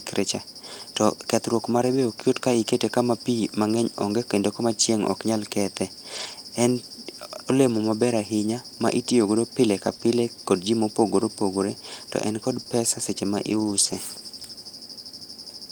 cha. To kethruok mare be ok yot ka ikete kama pii mangeny onge kendo kama chieng' ok nyal kethe. En olemo maber ahinya ma itiyo go pile ka pile gi jii mopogore opogore kendo en kod pesa sech ema iuse